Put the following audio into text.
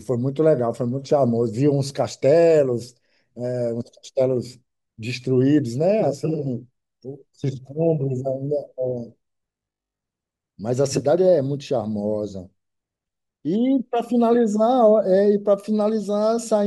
foi muito legal, foi muito charmoso. Vi uns castelos, é, uns castelos destruídos, né? Assim, os escombros ainda. Mas a cidade é muito charmosa. E para finalizar, ó, é, e para finalizar,